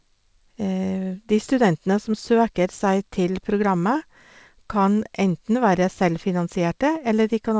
De studentene som søker seg til programmet, kan enten være selvfinansierte, eller de kan